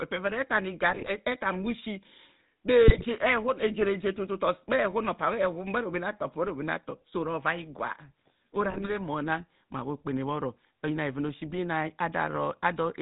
epeveve tan igari epeve retan bhusi, reje ehuhhu hun tu tu tu tu bho e huhwe mme pa bha ehuhuu, ma bharobhen a'eco opa bharobhena'e to so ra ova higwa oranire mona mma bho kpene bhoro oyina bheven a'osi ba inai a dor